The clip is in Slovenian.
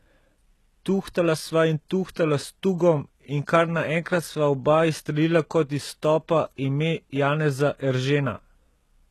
Tuhtala sva in tuhtala s Tugom in kar naenkrat sva oba izstrelila kot iz topa ime Janeza Eržena.